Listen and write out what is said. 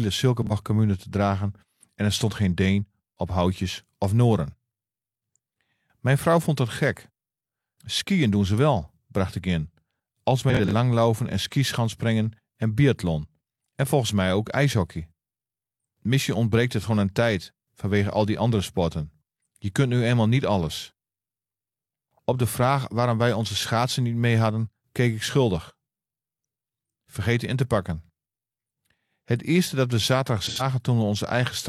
Silkebach-commune te dragen en er stond geen deen op houtjes of noren. Mijn vrouw vond dat gek. Skiën doen ze wel, bracht ik in, alsmede langlaufen en skischanspringen en biathlon en volgens mij ook ijshockey. Misschien ontbreekt het gewoon aan tijd vanwege al die andere sporten. Je kunt nu eenmaal niet alles. Op de vraag waarom wij onze schaatsen niet mee hadden, keek ik schuldig. Vergeten in te pakken. Het eerste dat we zaterdag zagen toen we onze eigen